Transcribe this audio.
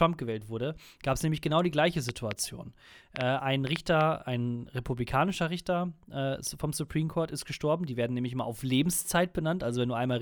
Trump gewählt wurde, gab es nämlich genau die gleiche Situation. Äh, ein Richter, ein republikanischer Richter äh, vom Supreme Court ist gestorben. Die werden nämlich immer auf Lebenszeit benannt. Also wenn du einmal